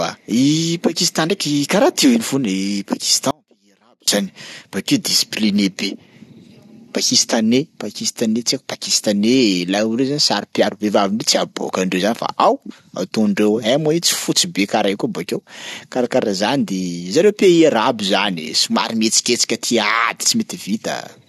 i Pakistan ndraiky karaha teo iny foana i Pakistan, zany. Bakeo discipliné be, pakistanais pakistanais tsy haiko pakistanais laolo reo zany saropiaro, vehivavindreo tsy aboakandreo zany fa ao ataondreo ay moa i tsy fotsy be karaha io koa bakeo, karakaraha zany de zareo pays arabo zany e somary mihetsiketsika tia ady tsy mety vita.